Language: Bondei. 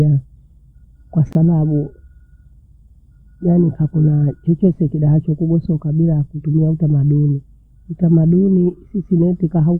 kwasababu yaani hakuna vicheche kidahati kubwa thiokabila yakutumia utamaduni. Utamaduni sisi neitika houka